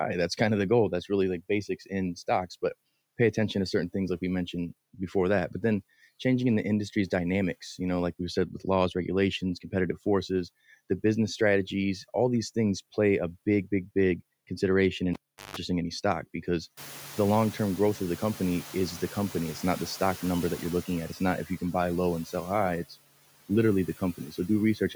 high. That's kind of the goal. That's really like basics in stocks, but pay attention to certain things like we mentioned before that. But then changing in the industry's dynamics, you know, like we said with laws, regulations, competitive forces, the business strategies, all these things play a big, big, big consideration into purchasing any stock because the long-term growth of the company is the company. It's not the stock number that you're looking at. It's not if you can buy low and sell high. It's literally the company. So do research